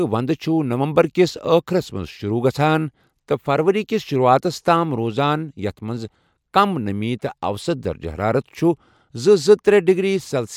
وندٕ چھُ نومبر کِس آخرس منٛز شروع گژھان تہٕ فروری کِس شروعاتس تام روزان یتھ منٛز کم نمی تہٕ اَوسَط درجہ حرارت چھُ زٕ زٕ ترے ڈگری